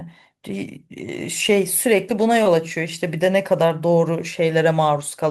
Di- e, Şey sürekli buna yol açıyor işte bir de ne kadar doğru şeylere maruz